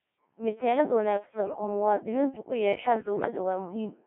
Metelaad wanaagsan oo muwaadiniintu ku yeeshaan dawladda waa muhiim.